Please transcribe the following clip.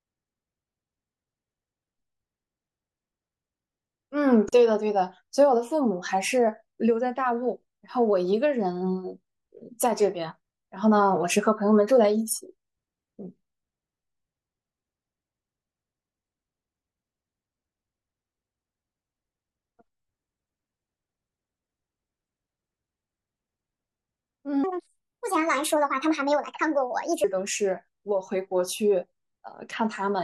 嗯，对的，对的，所以我的父母还是留在大陆，然后我一个人在这边，然后呢，我是和朋友们住在一起。嗯嗯，目前来说的话，他们还没有来看过我，一直都是我回国去呃看他们，